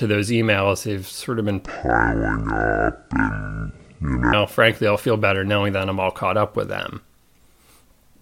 to those emails. They've sort of been piling up, and, you know, frankly, I'll feel better knowing that I'm all caught up with them.